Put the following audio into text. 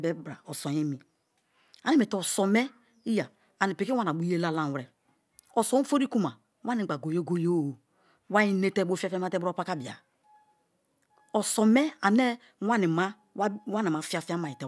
bebra oso̱n emi ane miete oson iya ani piki wana bu ye lalamus ere. Oson ofori kuma wanimggba goye goye-o wa inete bu fiafia te paka bia. Oson me ane wanima fiafia mai te